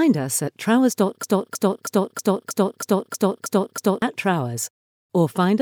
Find us at trowers.com at Trowers or find